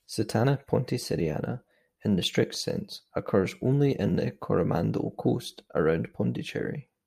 "Sitana ponticeriana" in the strict sense occurs only in the Coromandel coast around Pondicherry.